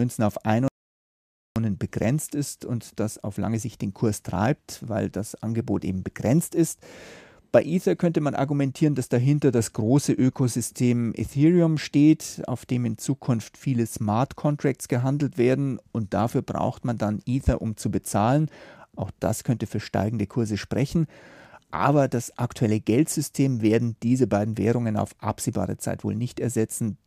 Münzen auf 21 Millionen begrenzt ist und das auf lange Sicht den Kurs treibt, weil das Angebot eben begrenzt ist. Bei Ether könnte man argumentieren, dass dahinter das große Ökosystem Ethereum steht, auf dem in Zukunft viele Smart Contracts gehandelt werden und dafür braucht man dann Ether, um zu bezahlen. Auch das könnte für steigende Kurse sprechen. Aber das aktuelle Geldsystem werden diese beiden Währungen auf absehbare Zeit wohl nicht ersetzen.